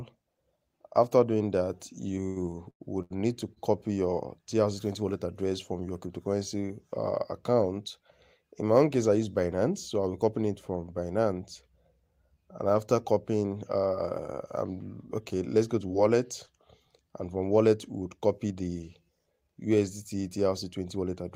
after doing that you would need to copy your TRC20 wallet address from your cryptocurrency uh, account in my own case I use Binance so I'll be copying it from Binance and after copying uh, I'm okay let's go to wallet and from wallet we would copy the USDT TRC20 wallet